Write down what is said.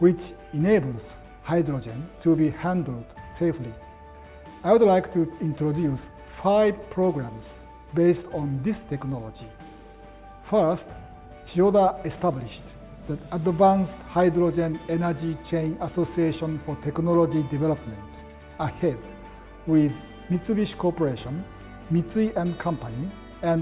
which enables hydrogen to be handled safely I would like to introduce five programs based on this technology. First, Chiyoda established the Advanced Hydrogen Energy Chain Association for Technology Development, AHEAD, with Mitsubishi Corporation, Mitsui & Company, and